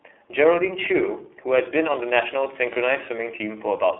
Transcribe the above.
Geraldine Chew who has been on the national synchronised swimming team for about